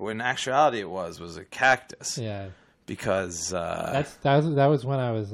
but in actuality, it was was a cactus. Yeah, because uh, that's that was, that was when I was